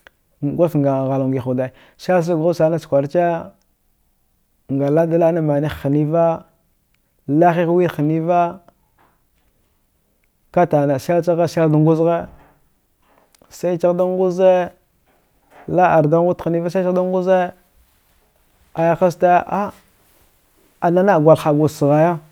gwadjgaft ghalwa nghihwude selsag ghuwa sana chakwarachee nga laɗdlana manigh hniva, lahighwir hniva, kat ana selchaghe selda nguzghe, saichaghda nguza la. ardanwud hniva saichagda nguza aya hazta. a. nana a gwal hagwud sghaya